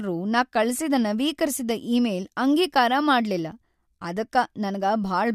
ನಾ ಕಳ್ಸಿದ ನವೀಕರಿಸಿದ ಇಮೇಲ್ ಅಂಗೀಕಾರ ಮಾಡ್ಲಲ್ಲಿಲ್ ಅದಕ್ಕ ನನಗ ಬಾಳ್